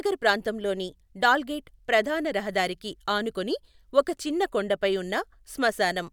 ప్రాంతంలోని డాల్గేట్ ప్రధాన రహదారికి ఆనుకుని ఒక చిన్న కొండపై ఉన్న శ్మశానం.